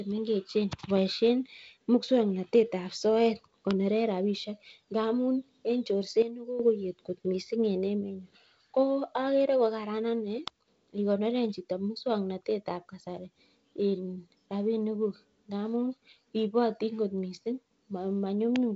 chemengech kobaishien mukswanotetab soet kokoniren rabinik ngamun en chorset nekokoet got missing en emoni. Ko agere ko kararan ane ikoneren chito misuaknated tab kasari rabinik kuk ngamun ribotin kot missing maimuch